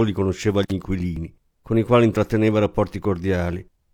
conosceva inquilini, con i quali intratteneva rapporti cordiali.